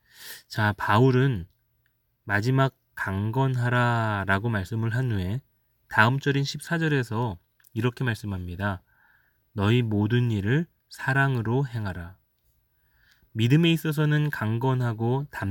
자, 바울은 마지막 강건하라 라고 말씀을 한 후에 다음 절인 14절에서 이렇게 말씀합니다. 너희 모든 일을 사랑으로 행하라. 믿음에 있어서는 강건하고